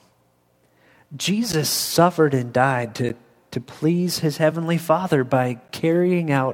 Jesus suffered and died to to please his heavenly Father by carrying out